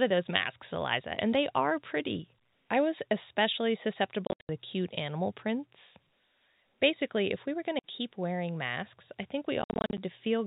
of those masks, Eliza, and they are pretty. I was especially susceptible to the cute animal prints. Basically, if we were going to keep wearing masks, I think we all wanted to feel